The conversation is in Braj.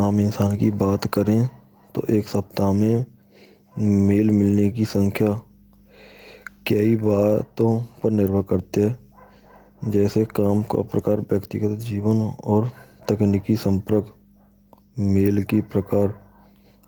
aam insan ki bat Kare to ek saptah me mail milne ki sankhya kai bar to is par nirbhr karte hai ki jaise kam ko apne waktigat jivan aur takniki sampark mail ke prakar